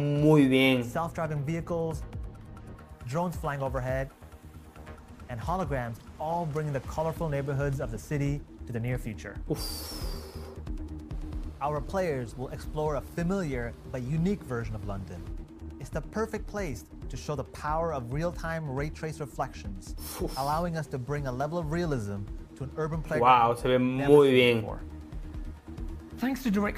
muy bien. Self-driving vehicles, drones flying overhead, and holograms all bringing the colorful neighborhoods of the city to the near future. Oof. Our players will explore a familiar but unique version of London. It's the perfect place to show the power of real-time ray trace reflections, Oof. allowing us to bring a level of realism to an urban playground. Wow, se ve muy bien. Before. Thanks to direct